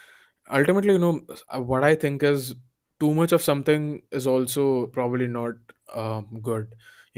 ultimately you know uh, what i think is too much of something is also probably not um, good. You